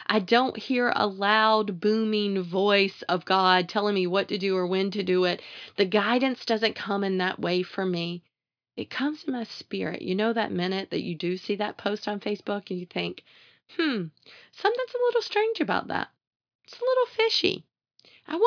I don't hear a loud, booming voice of God telling me what to do or when to do it. The guidance doesn't come in that way for me. It comes in my spirit. You know, that minute that you do see that post on Facebook and you think, hmm, something's a little strange about that. It's a little fishy. I